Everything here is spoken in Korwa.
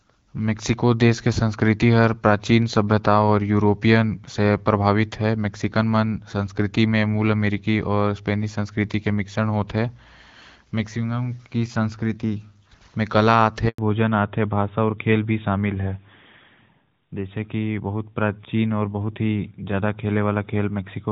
मैक्सिको देश के संस्कृति प्राचीन सभ्यता आऊ यूरोप देश से प्रभावित हे एकर संस्कृति म कला आते खेल आते आऊ खाना भी सम्मिलित है। जिन खेल के ओमन महत्व देते उमा